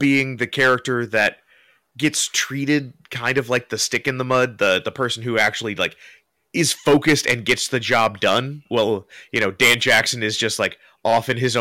being the character that gets treated kind of like the stick in the mud, the the person who actually like is focused and gets the job done. Well, you know, Dan Jackson is just like off in his